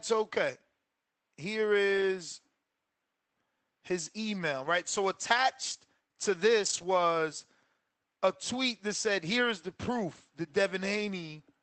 okay. Here is his email, right? So attached to this was a tweet that said, "Here is the proof that Devin Haney,